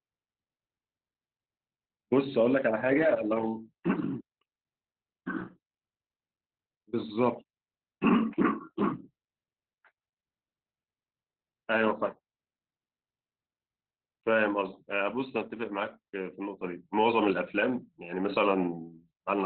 بص اقول لك على حاجه لو بالظبط ايوه فاهم فاهم قصدي آه، بص انا اتفق معاك في النقطه دي معظم الافلام يعني مثلا بقالنا